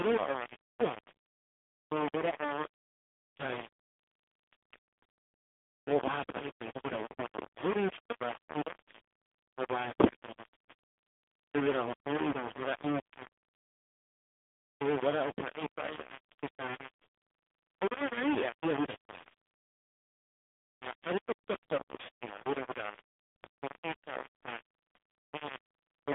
roga'a a o aripubohara, bo ubara'oo kai bo baapa'i kai, rubarau hukubuu roo'ore. Hori husi roga'a oiraareha bo baapa'iarei hukubuu, rubarau hukubuu ira- hara'iita ro ubara'upa eipa'oo ia betekaareba, oru oira ii'aa ia bira hurahaaborii. Ha arii'opita pita uruu'osii- haa'uihara biraa okuu'iita, oitaa'iita, bo riari, bo